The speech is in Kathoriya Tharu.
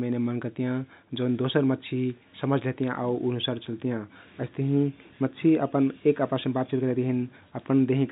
एने मनकतियाँ जउन दोसर मछ्छी समझ लेहतियाँ आउ उहि आनुसार चल्तियाँ । अइस्तहिं मछछी अपन एक आपसमे बातचित करेक तहिन आपन देहिंक